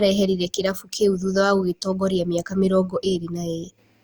areherire kĩrabu kĩu thutha wa gũgĩtongoria mĩaka mĩrongo ĩrĩ na ĩrĩ.